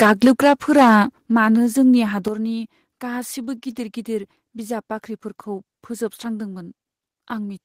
गाग्लोबग्राफोरा मानो जोंनि हादोरनि गासिबो गिदिर गिदिर बिजाब बाख्रिफोरखौ फोजोबस्रांदोंमोन, आं